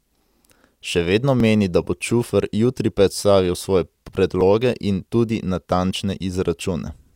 Še vedno meni, da bo Čufer jutri predstavil svoje predloge in tudi natančne izračune.